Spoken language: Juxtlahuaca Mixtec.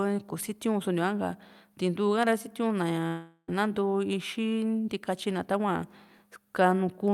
kositiuso ntiuñaha ka tintú ha ra sitiuntiu na ña´ñá nanto ixi ntikatyi na táhua ka